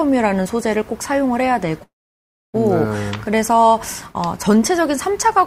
탄소섬유라는 소재를 꼭 사용을 해야 되고 네. 그래서 어, 전체적인 삼차